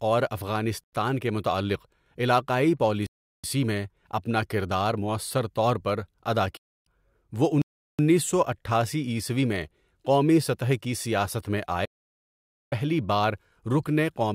اور افغانستان کے متعلق علاقائی پالیسی میں اپنا کردار موؑثر طور پر ادا وہ انیس سو اٹھاسی عیسوی میں قومی سطح کی سیاست میں آئے پہلی بار رکنِ قومی